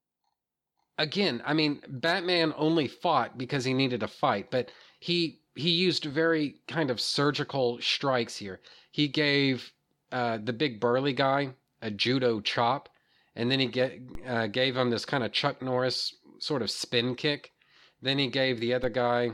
again, I mean, Batman only fought because he needed a fight, but he he used very kind of surgical strikes here. He gave uh, the big burly guy a judo chop, and then he get, uh, gave him this kind of Chuck Norris sort of spin kick. Then he gave the other guy,